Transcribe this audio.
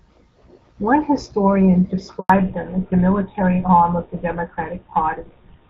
One historian described them as the military arm of the Democratic Party.